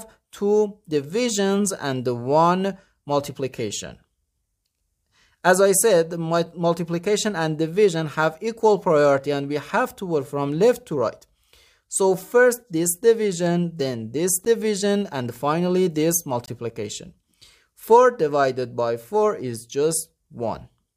two divisions and one multiplication. As I said, multiplication and division have equal priority and we have to work from left to right. So first this division, then this division, and finally this multiplication. 4 divided by 4 is just 1.